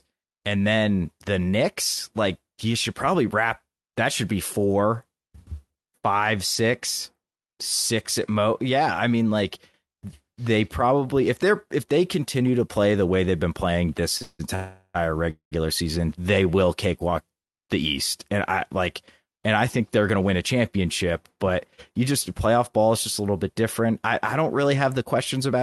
and then the Knicks. Like you should probably wrap. That should be four, five, six, six at mo. Yeah, I mean like they probably if they're if they continue to play the way they've been playing this entire regular season, they will cakewalk the East. And I like and I think they're going to win a championship. But you just playoff ball is just a little bit different. I, I don't really have the questions about